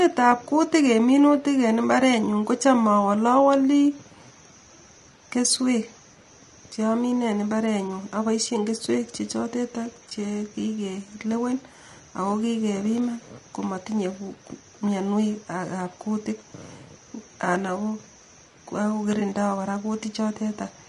Bosetab kutik en minutik en mbarenyun kocham awolowoli keswek che amine en mbarenyu, aboisyen keswek che choteta che kikelewen ako kikepiman komatinye mionwekab kutik ako kirindoi kora kutichoteta